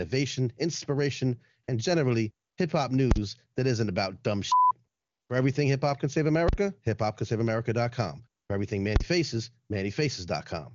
innovation, inspiration, and generally hip hop news that isn't about dumb shit. For everything Hip Hop Can Save America, hiphopcansaveamerica.com. For everything Manny Faces, mannyfaces.com.